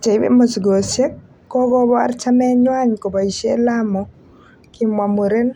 cheibe mosigosiek, Kokobor chamenywan koboishien Lamu"Kimwa muren.